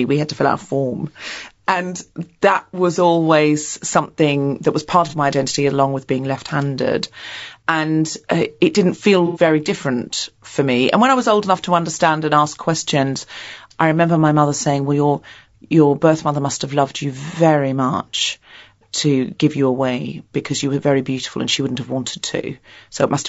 We had to fill out a form. And that was always something that was part my identity, along with being left handed. And uh, it didn't feel very different for me. And when I was old enough to understand and ask questions, I remember my mother saying, Well, your, your birth mother must have loved you very much to give you away because you were very beautiful and she wouldn't have wanted to. So it must